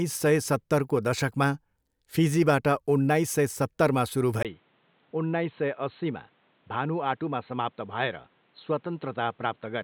सय सत्तरको दशकमा, फिजीबाट उन्नाइस सय सत्तरमा सुरु भई उन्नाइस सय अस्सीमा भानुआटूमा समाप्त भएर स्वतन्त्रता प्राप्त गरे।